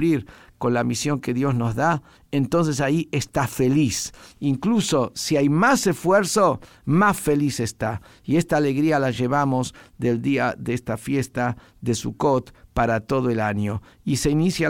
con la misión que Dios nos da, entonces ahí está feliz. Incluso si hay más esfuerzo, más feliz está. Y esta alegría la llevamos del día de esta fiesta de Sukkot para todo el año. Y se inicia